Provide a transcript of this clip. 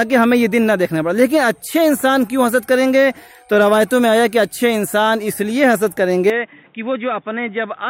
ताकि हमें ये दिन ना देखना पड़ा लेकिन अच्छे इंसान क्यों हसद करेंगे तो रवायतों में आया कि अच्छे इंसान इसलिए हसद करेंगे कि वो जो अपने जब